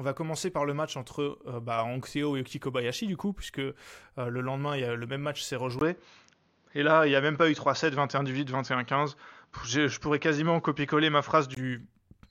va commencer par le match entre bah, et Yuki Kobayashi du coup, puisque le lendemain, y le même match s'est rejoué. Et là, il n'y a même pas eu 3-7, 21 8 21-15. Je, je pourrais quasiment copier-coller ma phrase du,